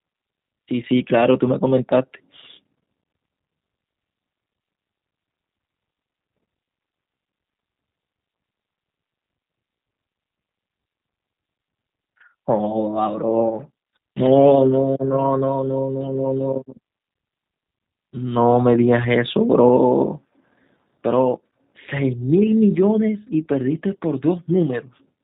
Sí, sí, claro, tú me comentaste. Joda, bro. No, no, no, no, no, no, no, no. No me digas eso, bro. Pero, 6 mil millones y perdiste por dos números.